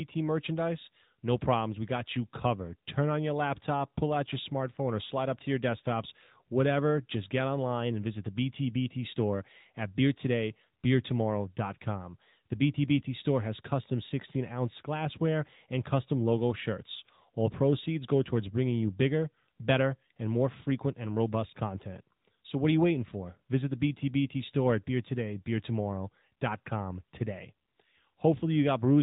merchandise? No problems. We got you covered. Turn on your laptop, pull out your smartphone, or slide up to your desktops. Whatever, just get online and visit the BTBT store at beertodaybeertomorrow.com. The BTBT store has custom 16 ounce glassware and custom logo shirts. All proceeds go towards bringing you bigger, better, and more frequent and robust content. So what are you waiting for? Visit the BTBT store at beertodaybeertomorrow.com today. Hopefully, you got brews